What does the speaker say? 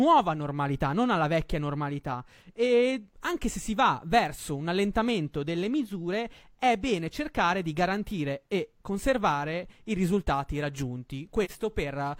nuova normalità, non alla vecchia normalità. E anche se si va verso un allentamento delle misure, è bene cercare di garantire e conservare i risultati raggiunti. Questo per